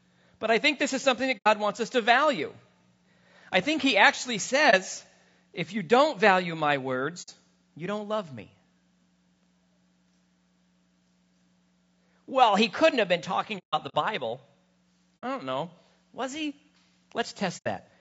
but I think this is something that God wants us to value. I think He actually says if you don't value my words, you don't love me. Well, he couldn't have been talking about the Bible. I don't know. Was he? Let's test that.